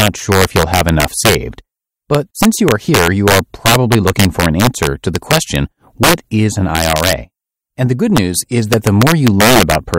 not sure if you'll have enough saved. But since you are here, you are probably looking for an answer to the question what is an IRA? And the good news is that the more you learn about